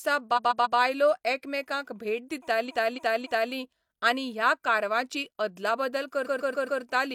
दिसा बायलो एकामेकांक भेट दिताली आनी ह्या कारवांची अदलाबदल करताली.